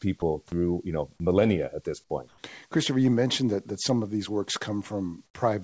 people through you know millennia at this point. Christopher, you mentioned that that some of these works come from private